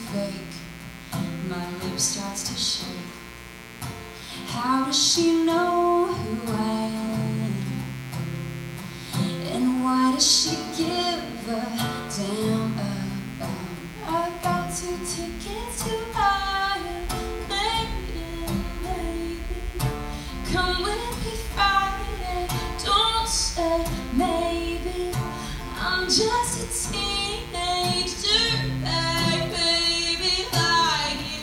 fake. My lip starts to shake. How does she Come with me Friday? Don't say maybe. I'm just a teenager.